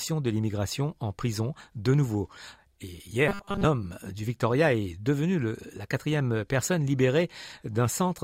de l'immigration en prison de nouveau hier, un homme du Victoria est devenu la quatrième personne libérée d'un centre